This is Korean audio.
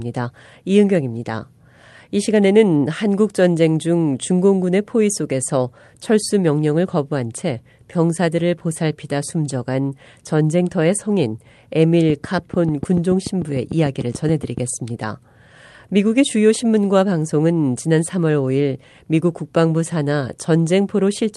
이은경입니다. 이 시간에는 한국전쟁 중 중공군의 포위 속에서 철수 명령을 거부한 채 병사들을 보살피다 숨져간 전쟁터의 성인 에밀 카폰 군종 신부의 이야기를 전해드리겠습니다. 미국의 주요 신문과 방송은 지난 3월 5일 미국 국방부 산하 전쟁포로